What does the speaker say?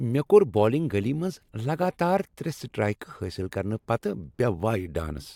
مےٚ کوٚر بالنگ گلی منٛز لگاتار ترٛےٚ سٹرائیکہٕ حٲصل کرنہٕ پتہٕ بے وایہ ڈانس۔